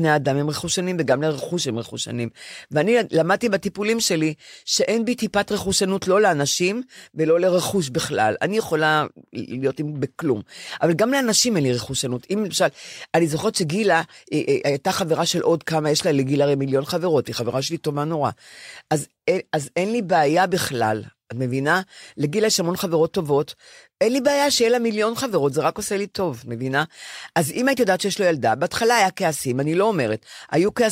אדם הם רכושנים וגם לרכוש הם רכושנים. ואני למדתי בטיפולים שלי שאין בי טיפת רכושנות לא לאנשים ולא לרכוש בכלל. אני יכולה להיות עם בכלום. אבל גם לאנשים אין לי רכושנות. אם למשל, אני זוכרת שגילה הייתה חברה של עוד כמה, יש לה לגילה הרי מיליון חברות, היא חברה שלי טובה נורא. אז, אז אין לי בעיה בכלל. את מבינה? לגיל יש המון חברות טובות, אין לי בעיה שיהיה לה מיליון חברות, זה רק עושה לי טוב, את מבינה? אז אם היית יודעת שיש לו ילדה, בהתחלה היה כעסים, אני לא אומרת, היו